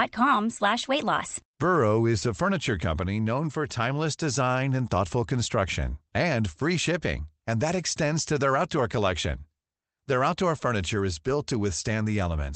slash weight loss. Burrow is a furniture company known for timeless design and thoughtful construction and free shipping. And that extends to their outdoor collection. Their outdoor furniture is built to withstand the elements,